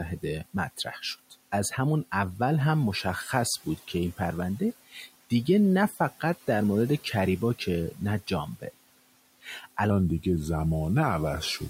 متحده مطرح شد. از همون اول هم مشخص بود که این پرونده دیگه نه فقط در مورد کریبا که نه جامبل. الان دیگه زمانه عوض شده